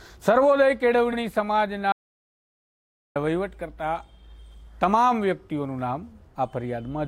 સર્વોદય કેળવણી સમાજના અને વહીવટ કરતા તમામ વ્યક્તિઓનું નામ આ ફરિયાદમાં